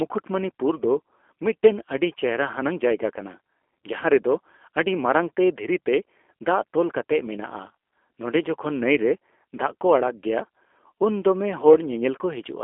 ᱢᱩᱠᱩᱴᱢᱩᱱᱤᱯᱩᱨ ᱫᱚ ᱢᱤᱫᱴᱮᱱ ᱟᱹᱰᱤ ᱪᱮᱦᱨᱟᱱᱟᱜ ᱡᱟᱭᱜᱟ ᱠᱟᱱᱟ ᱡᱟᱦᱟᱸ ᱨᱮᱫᱚ ᱟᱹᱰᱤ ᱢᱟᱨᱟᱝᱛᱮ ᱫᱷᱤᱨᱤᱛᱮ ᱫᱟᱜ ᱛᱚᱞ ᱠᱟᱛᱮᱫ ᱢᱮᱱᱟᱜᱼᱟ ᱱᱚᱰᱮ ᱡᱚᱠᱷᱚᱱ ᱱᱟᱹᱭᱨᱮ ᱫᱟᱜ ᱠᱚ ᱟᱲᱟᱜᱽ ᱜᱮᱭᱟ ᱩᱱ ᱫᱚᱢᱮ ᱦᱚᱲ ᱧᱮᱧᱮᱞ ᱠᱚ ᱦᱤᱡᱩᱜᱼᱟ